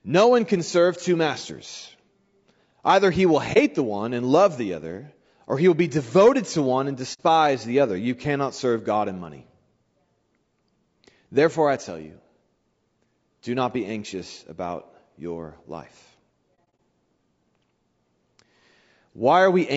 no one can serve two masters. Either he will hate the one and love the other, or he will be devoted to one and despise the other. You cannot serve God and money. Therefore, I tell you, do not be anxious about your life. Why are we